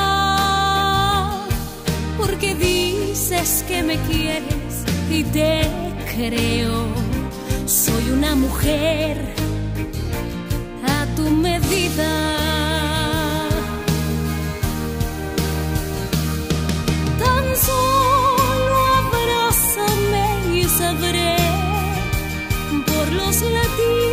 Porque dices que me quieres y te creo. Soy una mujer